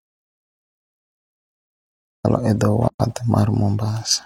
kalo e dho wath mar Mombasa.